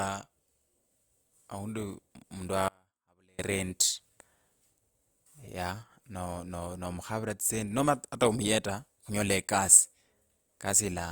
awundi omundu erendi yaa nomukhavila tsisendi nomba nomuyeta khumukhavila ekasi